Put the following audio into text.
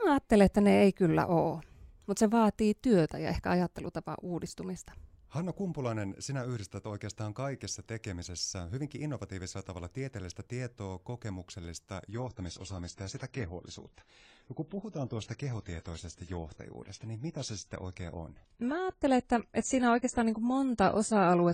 mä ajattelen, että ne ei kyllä ole, mutta se vaatii työtä ja ehkä ajattelutapa uudistumista. Hanna Kumpulainen, sinä yhdistät oikeastaan kaikessa tekemisessä hyvinkin innovatiivisella tavalla tieteellistä tietoa, kokemuksellista johtamisosaamista ja sitä kehollisuutta. No kun puhutaan tuosta kehotietoisesta johtajuudesta, niin mitä se sitten oikein on? Mä ajattelen, että, että siinä on oikeastaan niin kuin monta osa-aluetta.